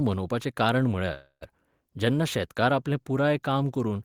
मनोवपाचें कारण म्हुळ्यार, जेन्ना शेतकार आपलें पुराय काम करून,